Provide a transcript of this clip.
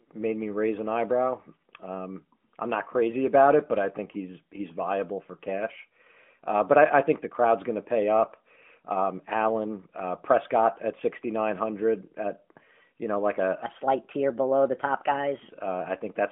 made me raise an eyebrow. Um, I'm not crazy about it, but I think he's he's viable for cash. Uh, but I, I, think the crowd's going to pay up. Um, Allen uh, Prescott at 6,900 at you know like a, a, slight tier below the top guys. Uh, I think that's